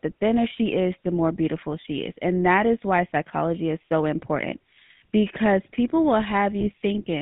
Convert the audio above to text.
the thinner she is, the more beautiful she is. And that is why psychology is so important because people will have you thinking